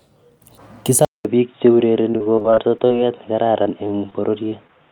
Kisome piik cheurereni koparta toget nekaran en pororyet